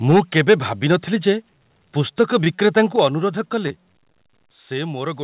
ମୁଁ କେବେ ଭାବିନଥିଲି ଯେ ପୁସ୍ତକ ବିକ୍ରେତାଙ୍କୁ ଅନୁରୋଧ କଲେ ସେ ମୋର